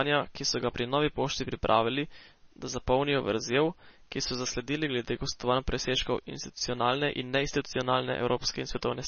ki so ga pri Novi pošti pripravili, da zapolnijo vrzel, ki so jo zasledili glede gostovanj presežkov institucionalne in neinstitucionalne evropske in svetovne